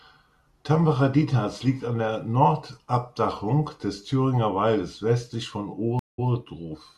Tambach-Dietharz liegt an der Nordabdachung des Thüringer Waldes westlich von Ohrdruf.